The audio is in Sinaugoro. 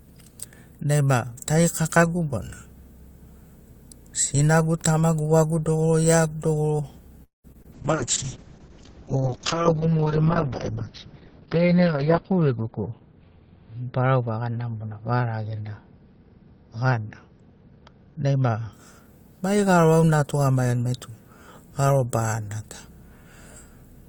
Naima tarikakagu bona sinagu tamagu wagu dogoro iaiagu dogoro maki o karogu mogeri mabarari maki begene iaku vegogo barau vaga namona vaga ragena gana. Nai ma mai garo auna atugamagiani maitu garo barana ta